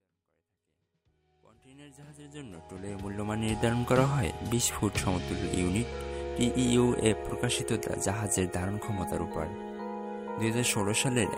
নির্ধারণ করে থাকে কন্টেইনার জাহাজের জন্য টোলের মূল্যমান নির্ধারণ করা হয় বিশ ফুট সমতুল্য ইউনিট টিইউ এ প্রকাশিত জাহাজের ধারণ ক্ষমতার উপর দুই সালের